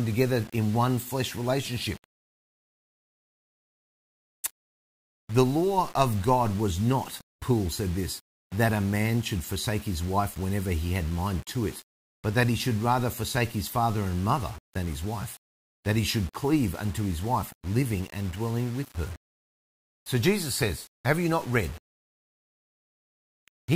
together in one flesh relationship. The law of God was not, Poole said this, that a man should forsake his wife whenever he had mind to it, but that he should rather forsake his father and mother than his wife, that he should cleave unto his wife, living and dwelling with her. So Jesus says, have you not read? He